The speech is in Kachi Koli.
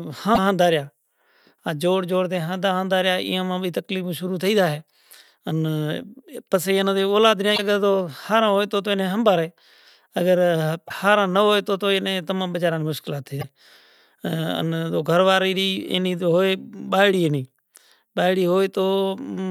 ہوسے تو اینو گھر ماں الجھن نیں